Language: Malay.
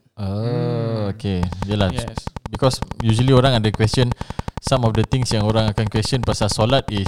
Oh, hmm. okay. Yelah. Yes. Because usually orang ada question some of the things yang orang akan question pasal solat is